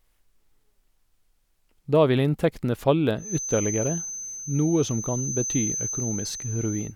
Da vil inntektene falle ytterligere, noe som kan bety økonomisk ruin.